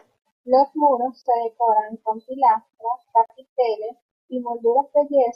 Los muros se decoran con pilastras, capiteles y molduras de yeso